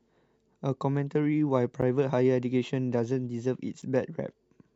a commentary why private higher education doesn't deserve its bad rep